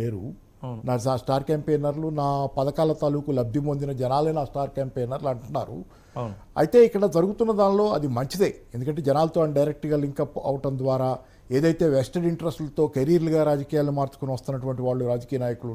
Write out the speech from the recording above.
లేరు నా స్టార్ క్యాంపెయినర్లు నా పథకాల తాలూకు లబ్ధి పొందిన జనాలే నా స్టార్ క్యాంపెయినర్లు అంటున్నారు అయితే ఇక్కడ జరుగుతున్న దానిలో అది మంచిదే ఎందుకంటే జనాలతో డైరెక్ట్గా లింకప్ అవటం ద్వారా ఏదైతే వెస్టెడ్ ఇంట్రెస్ట్లతో కెరీర్లుగా రాజకీయాలు మార్చుకుని వస్తున్నటువంటి వాళ్ళు రాజకీయ నాయకులు